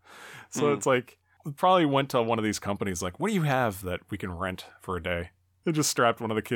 So mm. it's like probably went to one of these companies like, what do you have that we can rent for a day? They just strapped one of the kids